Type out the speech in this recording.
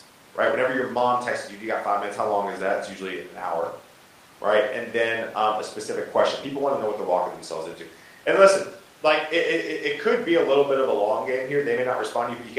right? Whenever your mom texts you, do you got five minutes? How long is that? It's usually an hour, right? And then um, a specific question. People want to know what they're walking themselves into. And listen, like it, it, it, could be a little bit of a long game here. They may not respond to you, but you